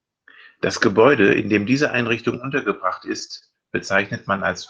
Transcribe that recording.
Das Gebäude, in dem diese Einrichtung untergebracht ist, bezeichnet man als